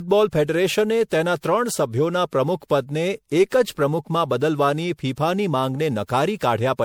football ફેડરેશને તેના ત્રણ સભ્યોના પ્રમુખપદને એક જ પ્રમુખમાં બદલવાની ફિફાની માંગને નકારી કાઢ્યા